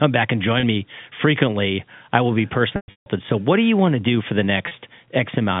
come back and join me frequently, I will be personally insulted. So, what do you want to do for the next X amount